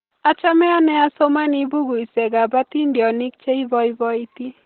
Achame ane asomani pukuisyek ap atindyonik che ipoipoiti